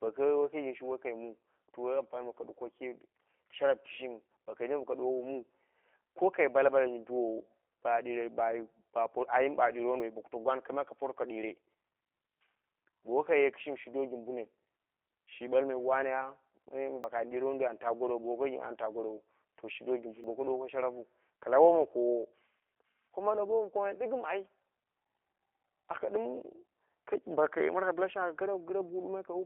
bo woi kai gɨn shiu wokai muu, to woi ampani ma ɗuko ki sharap kishimin bo kai jindai ka ɗuwoko mu ko kai balabala gɨn duwowo ba ɗire, ba pon ayim ba ɗire wonduwoi boku taku gaan kaima ka ɗire bo kai ya kishi min shi do gɨn bunnen, shi ɓalmai wane ah bokai gɨn an ta gorowou, to shimi boko ɗuko sharappu, ka lau woma koowo, womoi lab koowo ɗigɨm ai, aka ɗɨm baka ye mɨra gɨre buhu ɗumoi bɨla shang ka